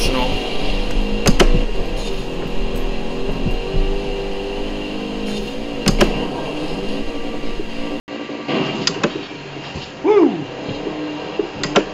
Woo!